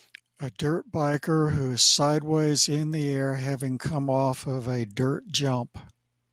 A dirt biker who is sideways in the air having come off of a dirt jump.